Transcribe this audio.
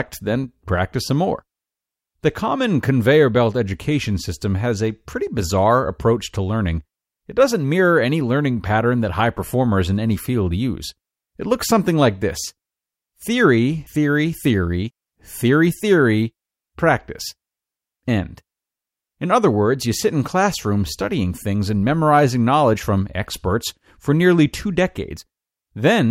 then practice some more. The common conveyor belt education system has a pretty bizarre approach to learning it doesn't mirror any learning pattern that high performers in any field use. It looks something like this theory, theory, theory, theory, theory, practice. End. In other words, you sit in classrooms studying things and memorizing knowledge from experts for nearly two decades. Then